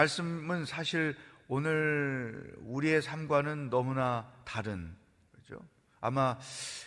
말씀은 사실 오늘 우리의 삶과는 너무나 다른, 그죠? 아마